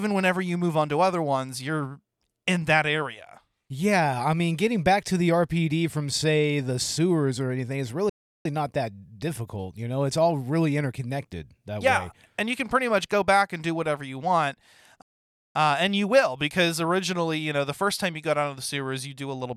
even whenever you move on to other ones, you're in that area. Yeah, I mean, getting back to the RPD from, say, the sewers or anything is really not that difficult. You know, it's all really interconnected that yeah, way. Yeah, and you can pretty much go back and do whatever you want uh, and you will because originally, you know, the first time you go down to the sewers, you do a little